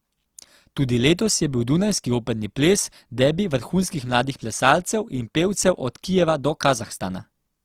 Tudi letos je bil dunajski operni ples debi vrhunskih mladih plesalcev in pevcev od Kijeva do Kazahstana.